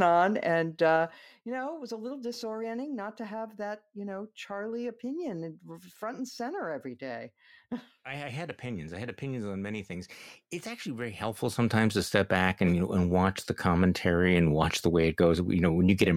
on and uh, you know, it was a little disorienting not to have that, you know, Charlie opinion front and center every day. I, I, had opinions. I had opinions on many things. It's actually very helpful sometimes to step back and you know, and watch the commentary and watch the way it goes. You know, when you get